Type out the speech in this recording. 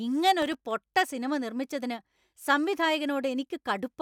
ഇങ്ങനൊരു പൊട്ട സിനിമ നിർമ്മിച്ചതിന് സംവിധായകനോട് എനിക്ക് കടുപ്പായി.